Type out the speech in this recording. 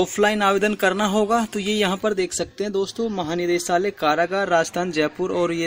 offline आवेदन करना होगा तो ये यहाँ पर देख सकते हैं दोस्तों महानिदेशालय कारागार राजस्थान जयपुर और ये